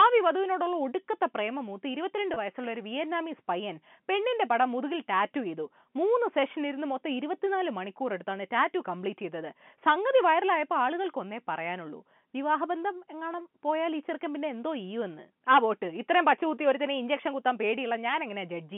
ഭാവി വധുവിനോടുള്ള ഒടുക്കത്തെ പ്രേമമൂത്ത് ഇരുപത്തിരണ്ട് വയസ്സുള്ള ഒരു വിയറ്റ്നാമീസ് പയ്യൻ പെണ്ണിന്റെ പടം മുതുകിൽ ടാറ്റു ചെയ്തു മൂന്ന് സെഷൻ ഇരുന്ന് മൊത്തം ഇരുപത്തിനാല് മണിക്കൂർ എടുത്താണ് ടാറ്റു കംപ്ലീറ്റ് ചെയ്തത് സംഗതി വൈറലായപ്പോൾ ആളുകൾക്കൊന്നേ പറയാനുള്ളൂ വിവാഹബന്ധം എങ്ങാണം പോയാൽ ഈ ചെറുക്കം പിന്നെ എന്തോ ഈയുമെന്ന് ആ വോട്ട് ഇത്രയും പച്ച കുത്തി ഒരുത്തനെ ഇഞ്ചക്ഷൻ കുത്താൻ പേടിയുള്ള ഞാൻ എങ്ങനെ ജഡ്ജ്